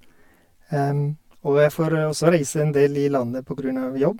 Og jeg får også reise en del i landet på grunn av jobb.